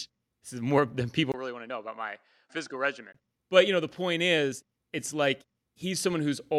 This is more than people really want to know about my physical regimen. But you know, the point is, it's like he's someone who's